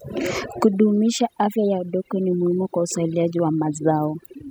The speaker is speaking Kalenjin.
Kudumisha afya ya udongo ni muhimu kwa uzalishaji wa mazao.